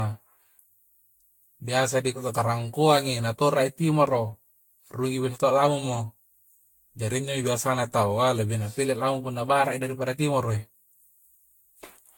biasa di kukarangkoangi na torai timoro rugi'i bede ta'lamung mo jari injo biasa na taua lebih na pilih lamung punna bara'i daripada timoro i